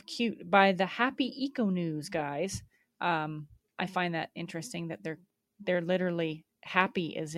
cute by the Happy Eco News guys. Um, I find that interesting that they're they're literally happy is